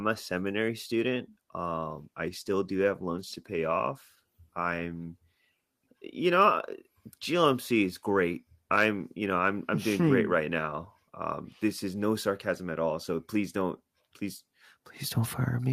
a seminary student um, I still do have loans to pay off I'm you know GLMC is great I'm you know I'm I'm doing great right now um, this is no sarcasm at all so please don't please please don't fire